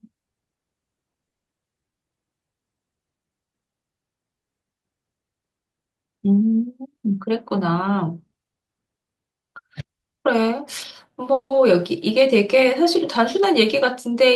음, 그랬구나. 그래. 뭐, 여기, 이게 되게 사실 단순한 얘기 같은데,